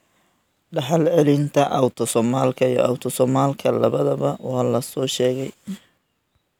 Dhaxal-celinta autosomalka iyo autosomalka labadaba waa la soo sheegay.